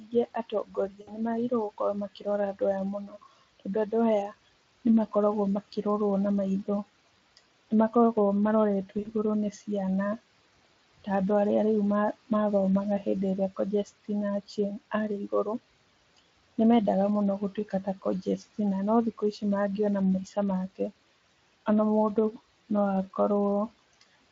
ningĩ atongoria nĩ magĩrĩirwo gũkorwo makĩrora andũ aya mũno tondũ andũ aya nĩ makoragwo makĩrorwo na maitho, nĩ makoragwo maroretwo igũrũ nĩ ciana ta andũ arĩa rĩu mathomaga hĩndĩ ĩrĩa Conjestina Achieng arĩ igũrũ, nĩ mendaga mũno gũtũĩka ta Conjestina, no thikũ ici mangĩona maica make, ona mũndu no akorwo,